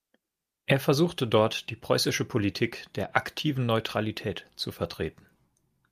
Er versuchte dort die preußische Politik der „aktiven Neutralität“ zu vertreten.